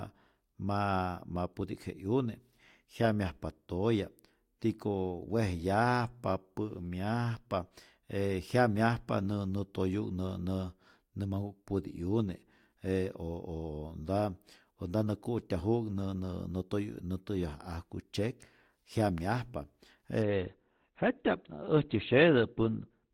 maa puti'k je 'yune jyamyajpa toya, tiko wejyajpa, pä'myajpa, e jyamyajpa nä nä toyu'k nä nä nä manhu'k puti 'yune, je o o nta o nta nä ku'tyaju'k nä nä nä toya nä toyaj ajku tzyek jyamyajpa, je jet'tya'p äjtyäsyetä pän